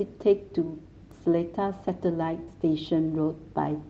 it take to Seletar Satellite Station Road by